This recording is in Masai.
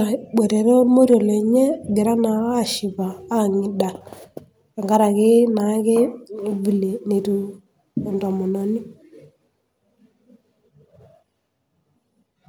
taa eboitare ormoruo lenye egira naa ashipa aang'ida tengaraki naa edolita entiu entomononi.